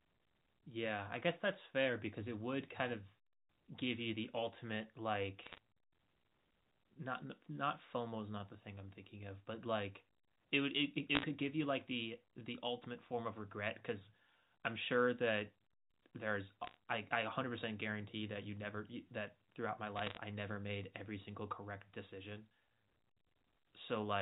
Yeah, I guess that's fair because it would kind of give you the ultimate like not not FOMO is not the thing I'm thinking of, but like it would it, it could give you like the the ultimate form of regret because I'm sure that there's I, I 100% guarantee that you never that throughout my life I never made every single correct decision. So